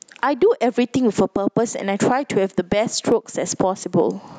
I do everything with a purpose and I try to have the best strokes as possible